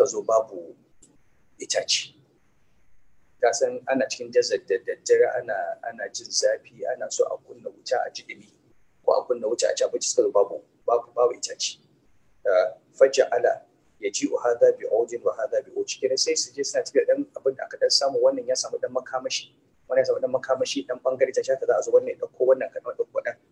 zo babu itace ka san ana cikin desert da daddare ana ana jin zafi ana so a kunna wuta a ji ko a kunna wuta a ci abinci suka zo babu babu itace faja'ala ya ji wa hada bi ojin wa hada bi oci kenan sai su je suna cikin dan abin da aka dan samu wannan ya samu dan makamashi wannan ya samu dan makamashi dan bangare ta shata za a zo wannan ya dauko wannan kan dauko dan